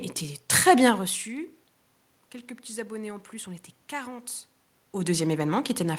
était très bien reçu. Quelques petits abonnés en plus. On était 40 au deuxième événement, qui était